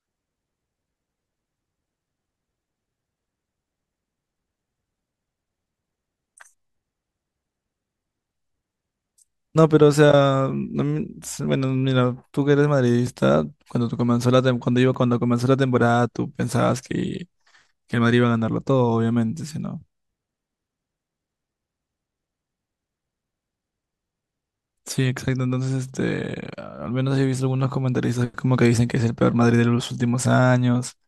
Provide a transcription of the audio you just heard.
No, pero o sea, no me- s- bueno, mira, tú que eres madridista, cuando tú comenzó la tem- cuando iba, cuando comenzó la temporada, tú pensabas que, que el Madrid iba a ganarlo todo, obviamente, si no. Sí, exacto. Entonces, este, al menos he visto algunos comentaristas como que dicen que es el peor Madrid de los últimos años.